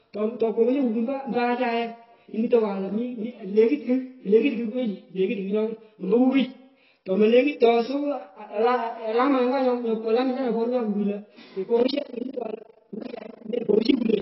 tokupoghsho kukugu mpo mpoachaye lingutonyi pat lo mi ukut ukut kung kweli nyo ombokukuy toma tosowa ala alamengwa alamengwa nyoporiwekwa kukuy to kekwoghsho ngutonyi pat lo kukuyay melokwaghshiyi kule